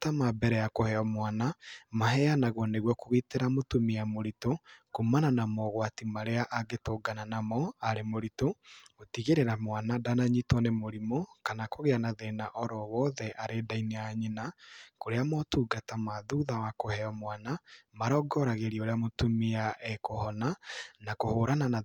ma mbere ya kũheo mwana, maheanagwo nĩ guo kũgitĩra mũtumia mũritũ kuumana na mogwati marĩa angĩtũngana namo arĩ mũritũ, gũtigĩrĩra mwana ndananyitwo nĩ mũrimũ, kana kũgia na thĩna oro wothe arĩ nda-inĩ ya nyina, kũrĩa motungata ma thutha wa kũhoe mwana marongoragĩria ũrĩa mũtumia ekũhona na kũhũrana na